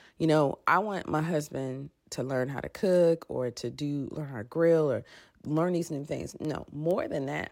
You know, I want my husband to learn how to cook or to do learn how to grill or learn these new things. No, more than that,